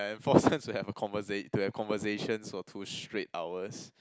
and force them to have a conversa~ to have conversations for two straight hours